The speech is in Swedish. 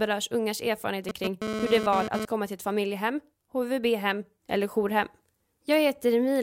berörs ungas erfarenheter kring hur det var att komma till ett familjehem, HVB-hem eller jourhem. Jag heter Emilia